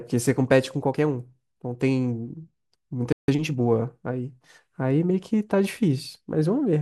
porque você compete com qualquer um. Então tem muita gente boa aí. Aí meio que tá difícil. Mas vamos ver,